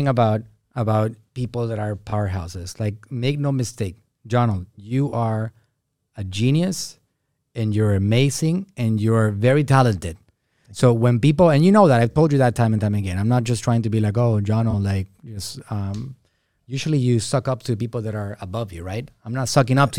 about about people that are powerhouses. Like, make no mistake, Jonald, you are a genius, and you're amazing, and you're very talented. So when people and you know that I've told you that time and time again, I'm not just trying to be like, oh, Jono, like just um, usually you suck up to people that are above you, right? I'm not sucking up to